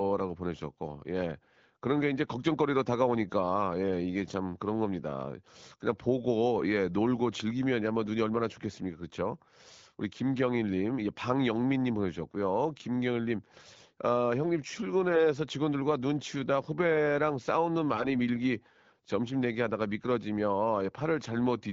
보내주셨고, 예. 그런 게 이제 걱정거리로 다가오니까 예 이게 참 그런 겁니다. 그냥 보고 예 놀고 즐기면 아마 눈이 얼마나 좋겠습니까, 그렇죠? 우리 김경일님, 예, 방영민님 보내주셨고요. 김경일님 어, 형님 출근해서 직원들과 눈 치우다 후배랑 싸우는 많이 밀기 점심 내기 하다가 미끄러지며 팔을 잘못